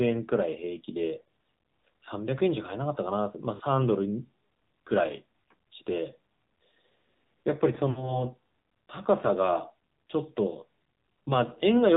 円くえんくらい平気で、300円じゃ買えなかったかな、まあ、3ドルくらいして、やっぱりその、高さが、ちょっと、まあ、円が